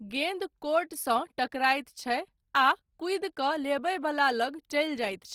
गेन्द कोर्टसँ टकराइत छै आ कूदि कऽ लेबय वला लग चलि जाइत